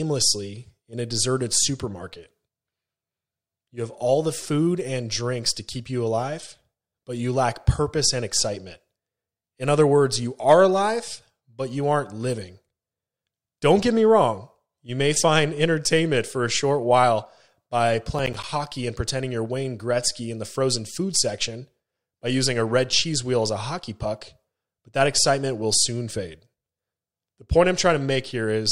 aimlessly in a deserted supermarket. You have all the food and drinks to keep you alive, but you lack purpose and excitement. In other words, you are alive, but you aren't living. Don't get me wrong, you may find entertainment for a short while by playing hockey and pretending you're Wayne Gretzky in the frozen food section by using a red cheese wheel as a hockey puck, but that excitement will soon fade. The point I'm trying to make here is